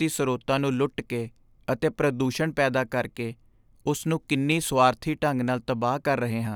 ਸਰੋਤਾਂ ਨੂੰ ਲੁੱਟ ਕੇ ਅਤੇ ਪ੍ਰਦੂਸ਼ਣ ਪੈਦਾ ਕਰਕੇ ਉਸ ਨੂੰ ਕਿੰਨੀ ਸੁਆਰਥੀ ਢੰਗ ਨਾਲ ਤਬਾਹ ਕਰ ਰਹੇ ਹਾਂ।